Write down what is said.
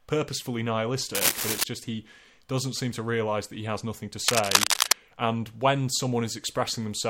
purposefully nihilistic, but it's just he doesn't seem to realise that he has nothing to say. And when someone is expressing